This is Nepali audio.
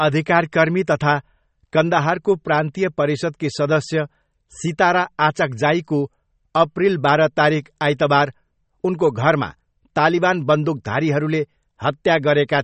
अधिकारकर्मी तथा कन्दहारको प्रान्तीय परिषदकी सदस्य सितारा आचक्जाईको अप्रिल बाह्र तारिख आइतबार उनको घरमा तालिवान बन्दुकधारीहरूले हत्या गरेका